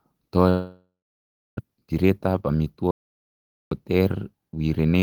biret ab omitwogik koter wireneet